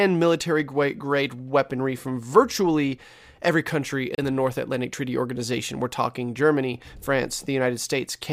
military grade weaponry from virtually every country in the North Atlantic Treaty Organization. We're talking Germany, France, the United States,